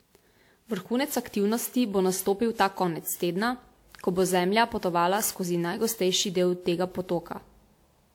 Vrhunec aktivnosti bo nastopil ta konec tedna, ko bo Zemlja potovala skozi najgostejši del tega potoka.